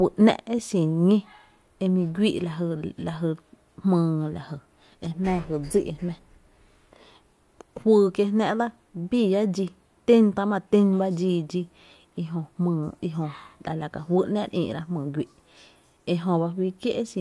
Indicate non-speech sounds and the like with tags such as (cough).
juy ‘nⱥ’ e xin ñí (noise) e mi güii’ la jy (hesitation) lajy jmyy lajy e jmⱥⱥ jy (noise) dsí e jmⱥⱥ, juyy kie jnáá’ la bii iá dxii, ta ma ten ba dxii ejö a la ka juy ‘ná’ re ïïrá’ jmý güi’ ejö fí kié’ e xin